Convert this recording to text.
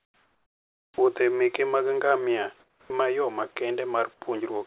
wuodhe meke ngamia ema yo makende mar puonjruok